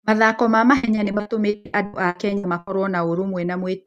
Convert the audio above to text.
Mathako ma mahenya nĩ matũmĩte andũ a Kenya makorũo na ũrũmwe na